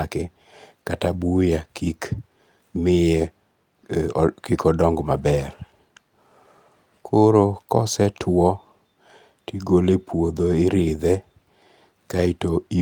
make, kata buya kik miye kik odong maber, koro kosetuo tigole e puotho tirithe, kaeto